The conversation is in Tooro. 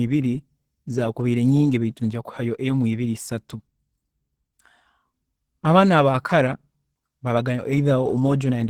ibiri, zaakubaire nyingi baitu eri nkemu, ibiri isatu. Abaana aba kara, baabaga either omwoojo nayenda